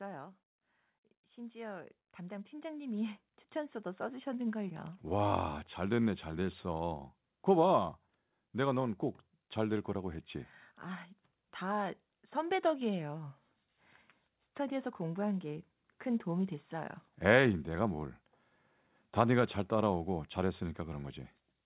없어요. 심지어 담당 팀장님이 추천서도 써주셨는걸요. 와, 잘 됐네, 잘 됐어. 그거 봐. 내가 넌 꼭 잘 될 거라고 했지. 아, 다 선배 덕이에요. 스터디에서 공부한 게큰 도움이 됐어요. 에이, 내가 뭘. 다 네가 잘 따라오고 잘했으니까 그런 거지.